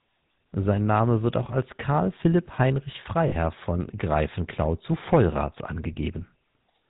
Sein Name wird auch als "Karl Philipp Heinrich Freiherr von Greiffenclau zu Vollraths" angegeben.